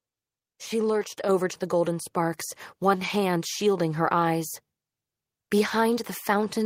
She lurched over to the golden sparks, one hand shielding her eyes. Behind the fountain